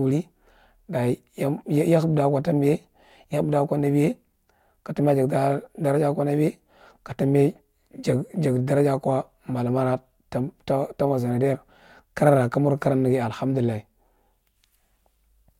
yiwri daye iya hepdi ake tambiye ya hepdoka nabiye ka tambiya jak da daraja ako nabi ka tambi jak jak jak di daraja ako mullum ra tami tama sanaiyar kira ka thdur kima neneghiye alhamdulillah.